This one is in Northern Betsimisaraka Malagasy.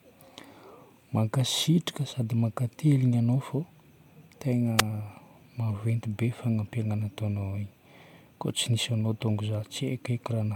Mankasitraka sady mankateligna anao fô tegna maventy be fanampiagna nataonao ahy. Koa tsy nisy anao tonga tsy haiko eky raha